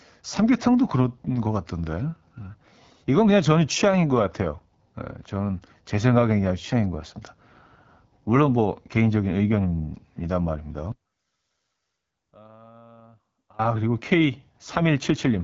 삼계탕도 그런 것 같던데. 이건 그냥 저는 취향인 것 같아요. 예, 저는 제 생각엔 그냥 취향인 것 같습니다. 물론 뭐 개인적인 의견입니다 말입니다. 아 그리고 K3177님